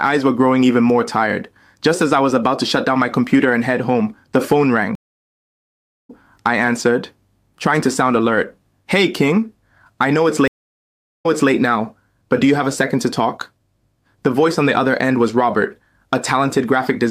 eyes were growing even more tired. Just as I was about to shut down my computer and head home, the phone rang. I answered, trying to sound alert. Hey, King. I know it's late now, but do you have a second to talk? The voice on the other end was Robert, a talented graphic